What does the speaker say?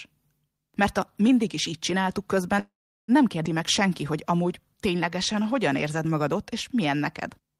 Mert a mindig is így csináltuk közben nem kérdezi meg senki, hogy amúgy ténylegesen hogyan érzed magad ott, és milyen neked.